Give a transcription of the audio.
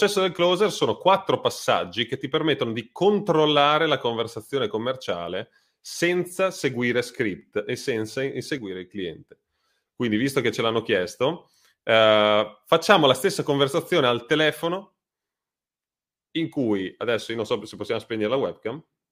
processo del closer sono quattro passaggi che ti permettono di controllare la conversazione commerciale senza seguire script e senza inseguire il cliente. Quindi, visto che ce l'hanno chiesto, eh, facciamo la stessa conversazione al telefono in cui, adesso io non so se possiamo spegnere la webcam,